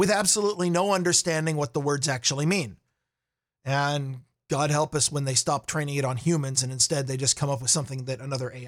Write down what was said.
with absolutely no understanding what the words actually mean. And God help us when they stop training it on humans and instead they just come up with something that another AI